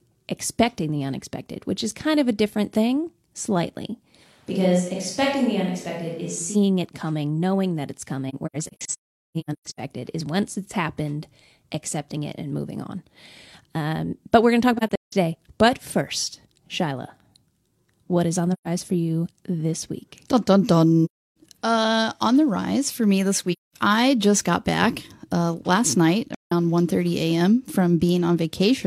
expecting the unexpected, which is kind of a different thing, slightly, because expecting the unexpected is seeing it coming, knowing that it's coming, whereas accepting the unexpected is once it's happened, accepting it and moving on. Um, but we're going to talk about that today. But first, Shyla, what is on the rise for you this week? Dun dun dun. Uh, on the rise for me this week, I just got back uh, last night around 1.30 a.m. from being on vacation.